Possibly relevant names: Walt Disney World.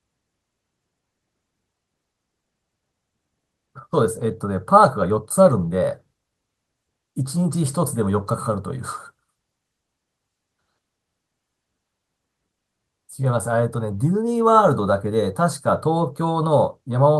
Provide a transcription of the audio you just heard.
そうです。えっとね、パークが4つあるんで、1日1つでも4日かかかるという。違います。えっとね、ディズニーワールドだけで、確か東京の山